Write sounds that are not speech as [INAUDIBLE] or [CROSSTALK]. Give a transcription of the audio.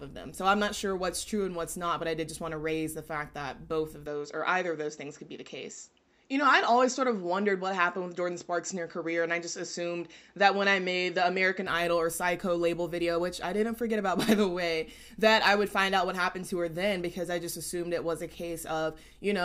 of them. So I'm not sure what's true and what's not, but I did just want to raise the fact that both of those or either of those things could be the case. You know, I'd always sort of wondered what happened with Jordin Sparks in her career, and I just assumed that when I made the American Idol or Syco label video, which I didn't forget about [LAUGHS] by the way, that I would find out what happened to her then because I just assumed it was a case of, you know,